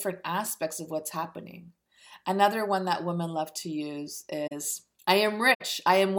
aspects of what's happening. Another one that women love to use is, I am rich, I am